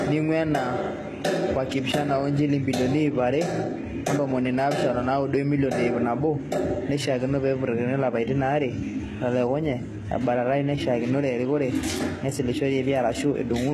Ningua ena wenkipaasha oonjilingini ibilioni iip are o ntomoni naapishana onaudo wemilion iip nabo, nashiakino neputakini too lapaitin aare otelekunye, ebatatai naashakinore erikore neisilenisho pii arashu edung'